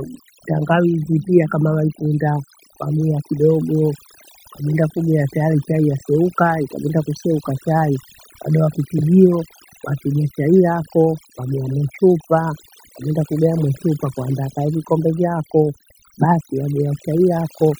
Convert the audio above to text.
tangawizi pia kama waikundaa wagea kidogo, kaminda kugea tayari chai yaseuka, ikabinda kuseuka chai wadewa kichujio wachuja chai yakoo wagea mwinchupa. Ukabinda kugea mwichupa kwandaa kavikombe vyako, basi wagea chai yakoo